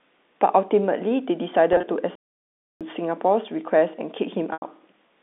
but ultimately they decided to accede Singapore's request and kick him out